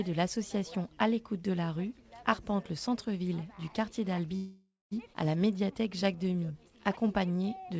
de l'association À l'écoute de la rue arpente le centre-ville du quartier d'Albi à la médiathèque Jacques Demi, accompagnée de